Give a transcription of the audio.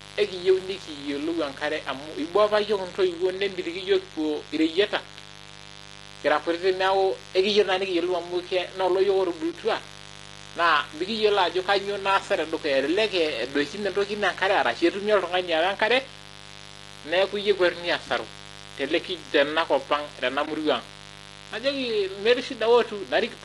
ekiyieu nikiyiolou enkare amu eiboo apa iyiok intoiwuo nwmitiki yiook kipuo iteyieta kira kutitik neeku ikiyieu naa nikiyiolou amu loolo yiok otubulutua neeku mikiyiolo ajo kainyoo naasa tedukuya elek eesa entoki nedoiki enkare orashu etumi oltungani oowa enkare neeku iyieu ekwatuni aasaru tena murua ang .najoki metii shida ootu narik